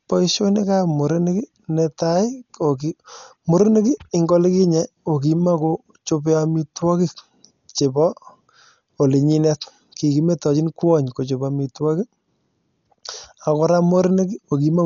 boisionikab murenik , netai ih murenik en oliginye kokimokochobe amituakik chebo olinyinet, kikimetachin kuany Kochab amituakik ih , Ako kora murenik kokimokoribe